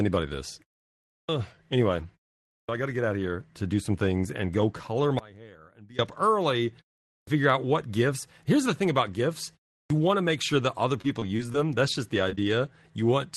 anybody this. Uh, anyway, so I got to get out here to do some things and go color my hair and be up early figure out what gifts. Here's the thing about gifts you want to make sure that other people use them. That's just the idea. You want